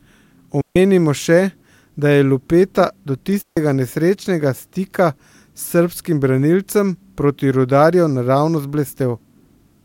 Omenimo še, da je Lupeta do tistega nesrečnega stika s srbskim branilcem proti Rudarju naravnost blestel.